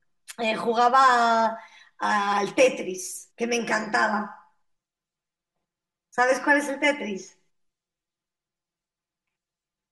eh, jugaba a- al Tetris, que me encantaba. ¿Sabes cuál es el Tetris?